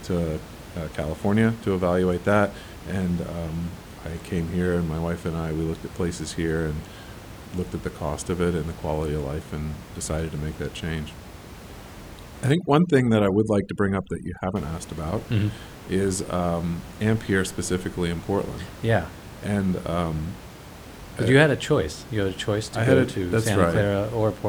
to uh, California to evaluate that, and um, I came here, and my wife and I we looked at places here and looked at the cost of it and the quality of life and decided to make that change. I think one thing that I would like to bring up that you haven't asked about mm-hmm. is um, Ampere specifically in Portland. Yeah, and um, I, you had a choice. You had a choice to I go a, to Santa right. Clara or